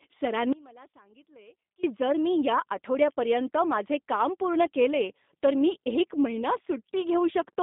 सरांनी की जर मी या आठवड्यापर्यंत माझे काम पूर्ण केले तर मी एक महिना सुट्टी घेऊ शकतो!